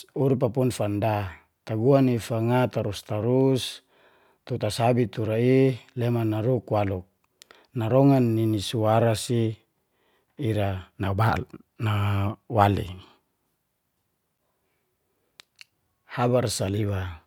urip a pun fanda. Taguan i fanga tarus-tarus, tu tasabi tura i leman naruk waluk. Narongan nini suara si ira nabal na nawali. Habar sa liwa,